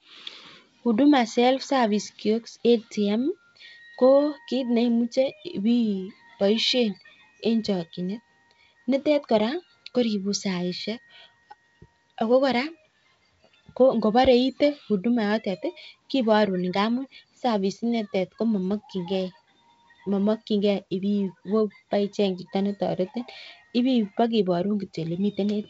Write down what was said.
Huduma self service kios ATM ko kit neimuche ibaishen en chakinet nitet kora koribun saishek ako koraa ngobare iite huduma yotet kebarun ngamun service nitet komakin gei iwe baicheng Chito netoretin iwekebarun kityo olemiten